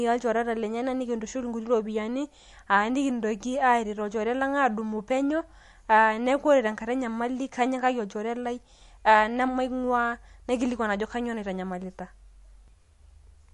olchoreta lenyanak, nikintushul inkuti ropiyaiani, ah nikintoki aret olchore lang' adumu penyo. Neeku ore tenkata enyamali kanyikaki olchore lai, ah namaing'ua, naikilikwan ajo kanyioo naitanyamalita.